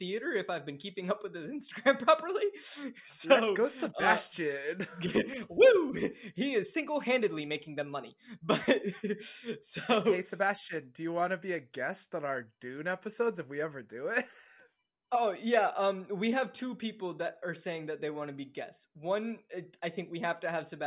theater. If I've been keeping up with his Instagram properly, so, let's go, uh, Sebastien! Uh, woo! He is single-handedly making them money. But so, hey, Sebastien, do you want to be a guest on our Dune episodes if we ever do it? Oh yeah, um, we have two people that are saying that they want to be guests. One, uh, I think we have to have